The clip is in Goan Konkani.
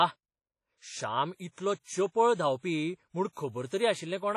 श्याम इतलो चपळ धांवपी म्हूण खबर तरी आशिल्लें कोणाक?